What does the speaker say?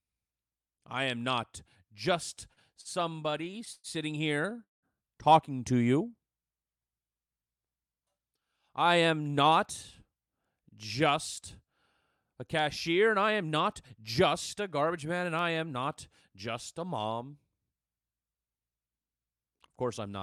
I am not just somebody sitting here talking to you. I am not just a cashier, and I am not just a garbage man, and I am not just a mom. Of course, I'm not